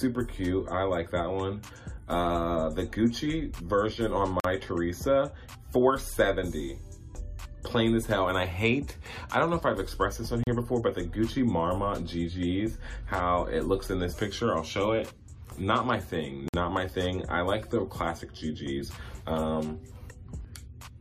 super cute. I like that one. Uh, the Gucci version on Mytheresa, 470 plain as hell and I hate, I don't know if I've expressed this on here before, but the Gucci Marmont GG's, how it looks in this picture, I'll show it. Not my thing, not my thing. I like the classic GG's. Um,